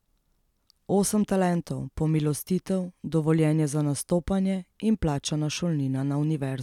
Osem talentov, pomilostitev, dovoljenje za nastopanje in plačana šolnina na Univerzi.